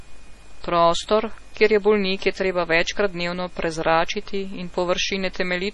Prostor, kjer je bolnik, je treba večkrat dnevno prezračiti in površine temeljito